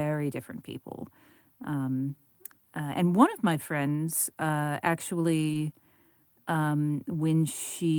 different people. Um, uh, and one of my friends uh, actually, um, when